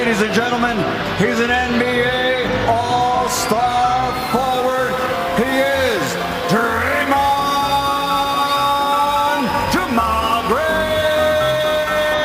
Ladies and gentlemen, he's an NBA All-Star.